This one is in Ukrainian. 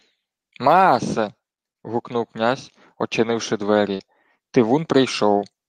— Maace! — гукнув князь, одчинивши двері. Тивун прийшов.